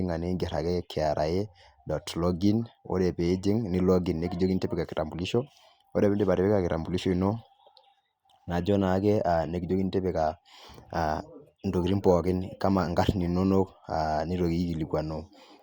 naa inger ake kra dot login, nikijokini tipika kitambulisho. Wore pee iindip atipika kitambulisho ino, najo naake nikijokini tipika, intokitin pookin ijo inkarn inonok nitoki aikilikuanu